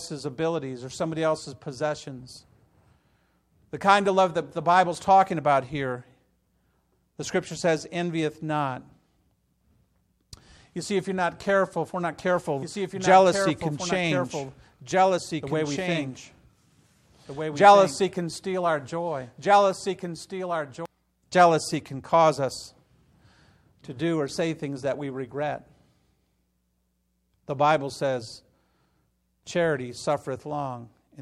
else's abilities or somebody else's possessions. The kind of love that the Bible's talking about here, the scripture says, envieth not. You see, if you're not careful, if we're not careful, jealousy can change the way we think. Jealousy can steal our joy. Jealousy can cause us to do or say things that we regret. The Bible says, Charity suffereth long and